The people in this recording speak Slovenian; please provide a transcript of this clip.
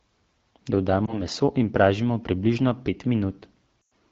Dodamo meso in pražimo približno pet minut.